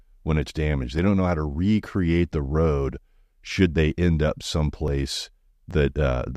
when it's damaged. They don't know how to recreate the road should they end up someplace that uh,